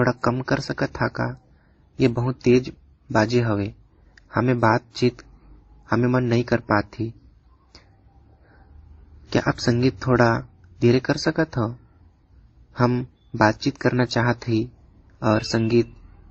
कम कर सकत हवा ऐ। हर बहुत तेज बाजे हवे हमन ला बात करे के हवे। क्या संगीत धीरे कर सकत हो हमन ला बात करे के है। संगीत